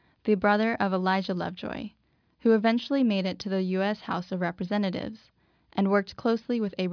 the brother of Elijah Lovejoy, who eventually made it to the U.S. House of Representatives and worked closely with